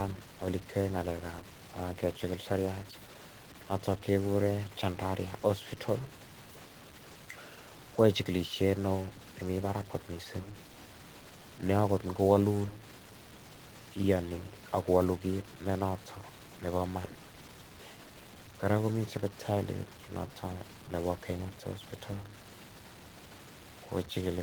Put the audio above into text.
ole kiyae ng'alek ap kechikil ng'alek ap siriat ak kikotapan ole kiyae ng'alek ap kechikil siriat, notok kekure Chandaria Hospital. Ko yae chikilishet ne oo ,nemi parak kot missing' ,ne akot ngowalun kiyani ako walu kiit notok nepo iman. Kora komi sipitalit notok nepo Kenyatta Hospital, ko chikili